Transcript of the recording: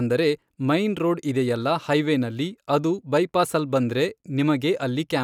ಅಂದರೆ main road ಇದೆಯಲ್ಲ high ವೇನಲ್ಲಿ ಅದು ಬೈಪಾಸಲ್ಬಂದ್ರೆ ನಿಮಗೆ ಅಲ್ಲಿ